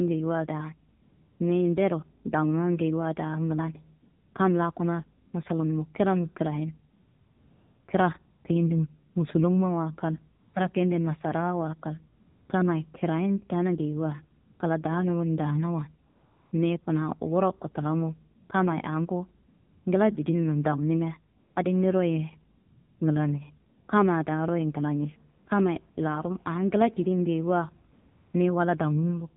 geyiwa daa, niyi dero dangun geyiwa daa ngla ni, kam laa kuna masalan do, krangu krayin, kra keyende musulummawa kal, kra keyende nasarawa kal, kammayi krayin tena geyiwa kla daalngun danawa ni kuna wuro kotulangu, kammayi angu ngla jidinna dawunimia adi niro ye nglani, kamma daaro ye nglani. Kammayi laarum aa ngla jidin geyiwa niyi wala dangumbu.